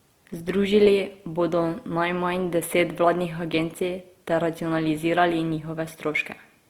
Združili bodo najmanj deset vladnih agencij ter racionalizirali njihove stroške.